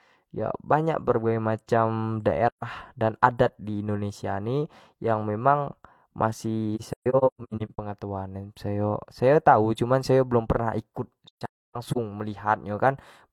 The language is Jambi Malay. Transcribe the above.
yo banyak berbagai macam daerah dan adat di indonesia ni yang memang masih sayo minim pengetahuan, minim pengetahuan sayo tau cuma sayo belum pernah ikut ecaro langsung, melihat nyo kan,